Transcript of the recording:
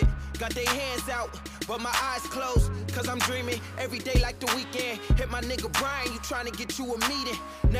it. Got their hands out, but my eyes closed. Cause I'm dreaming every day like the weekend. Hit my nigga Brian, you trying to get you a meeting.